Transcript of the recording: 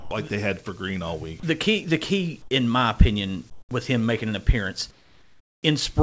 like they had for Green all week. The key, the key, in my opinion, with him making an appearance in spring